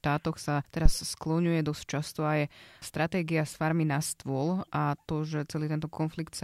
štátoch sa teraz skloňuje dosť často aj stratégia s farmy na stôl a to, že celý tento konflikt sa